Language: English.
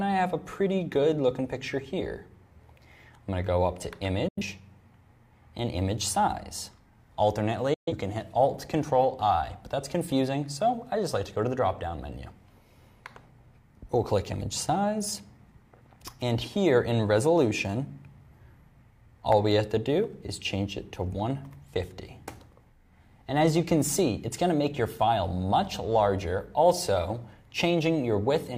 I have a pretty good looking picture here. I'm gonna go up to Image and Image Size. Alternately, you can hit Alt, Control, I, but that's confusing, so I just like to go to the drop-down menu. We'll click Image Size, and here in resolution, all we have to do is change it to 150. And as you can see, it's going to make your file much larger, also changing your width and